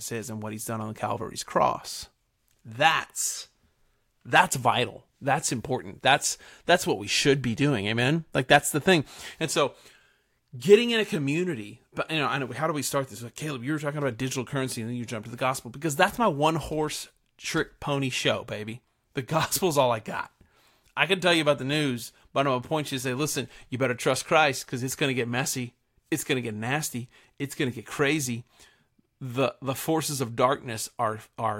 is and what he's done on the calvary's cross that's that's vital that's important that's that's what we should be doing amen like that's the thing and so getting in a community but you know i know how do we start this like caleb you were talking about digital currency and then you jumped to the gospel because that's my one horse trick pony show baby the gospel's all i got I can tell you about the news, but I'm going to point you to say, listen, you better trust Christ because it's going to get messy. It's going to get nasty. It's going to get crazy. The, the forces of darkness are, are